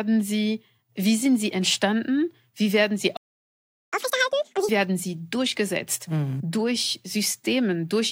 werden sie, wie sind sie entstanden wie werden sie aufrechterhalten und wie werden sie durchgesetzt? Mhm. Durch Systemen, durch